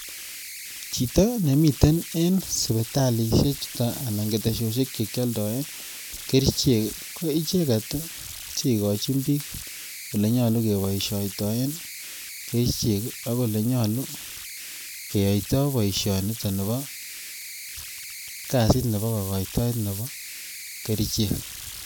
Chito nemiten en suputalisie chuto anan ketesosiek chekioldo kerichek ko icheget che igochin biik ole nyalu keboisioitoen kerichek ak olenyalu keyoitoi boisionito nebo kasit nebo kokoitoet nebo kerichek.